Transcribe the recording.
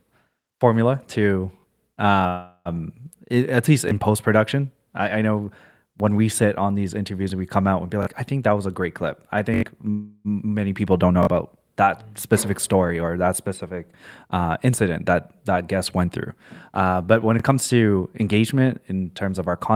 formula to, um, it, at least in post production. I, I know when we sit on these interviews and we come out and be like, I think that was a great clip. I think many people don't know about that specific story or that specific uh, incident that that guest went through. Uh, but when it comes to engagement in terms of our